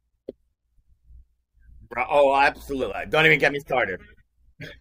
Oh, absolutely! Don't even get me started.